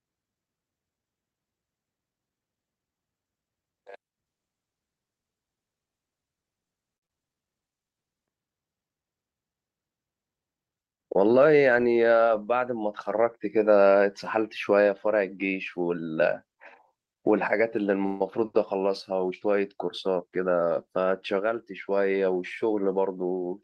والله يعني آه، بعد ما اتخرجت كده اتسحلت شوية في ورق الجيش وال... والحاجات اللي المفروض اخلصها وشوية كورسات كده فاتشغلت شوية والشغل برضو